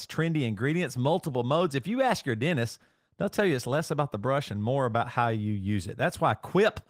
trendy ingredients, multiple modes. If you ask your dentist, they'll tell you it's less about the brush and more about how you use it. That's why Quip